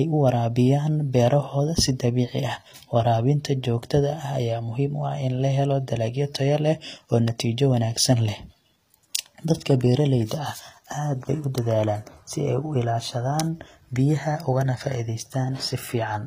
u waraabiyaan beerahooda si dabiici ah. Waraabinta joogtada ah ayaa muhiim u ah in la helo dalagyo tayo leh oo natiijo wanaagsan leh. Dadka beeraleyda ah aad bay u dadaalaan si ay u ilaashadaan biyaha ugana faa'iidaystaan si fiican.